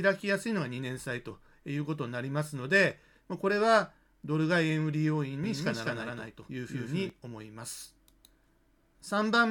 開きやすいのが2年債ということになりますので、これはドル買い円売り要因にしかならないというふうに思います。3番